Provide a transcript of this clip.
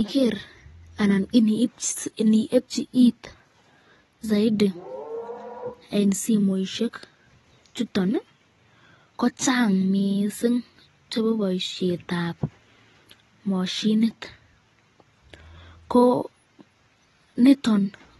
iniger anan ini ebchi it saiti eng simoisyek chuton ko Chang mising chebo boisyetab mashinit ,ko nitoni